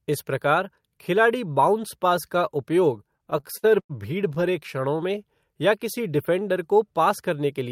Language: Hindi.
इस प्रकार, खिलाड़ी बाउंस पास का उपयोग अक्सर भीड़ भरे क्षणों में, या किसी डिफ़ेंडर को पास करने के